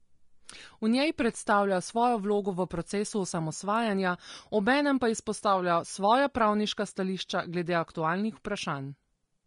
V njej predstavlja svojo vlogo v procesu osamosvajanja, obenem pa izpostavlja svoja pravniška stališča glede aktualnih vprašanj.